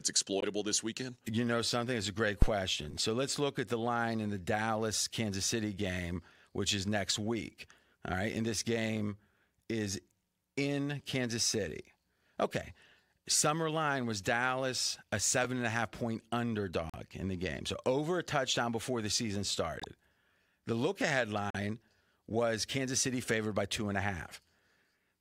that's exploitable this weekend? You know something? It's a great question. So let's look at the line in the Dallas Kansas City game, which is next week. All right. And this game is in Kansas City. Okay. Summer line was Dallas, a seven and a half point underdog in the game. So over a touchdown before the season started. The look ahead line was Kansas City favored by two and a half.